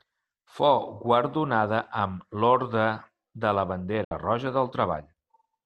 Fou guardonada amb l'Orde de la Bandera Roja del Treball.